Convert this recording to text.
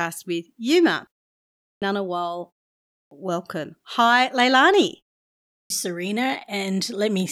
with Yuma, Ngunnawal welcome. Hi, Leilani. Serina. And let me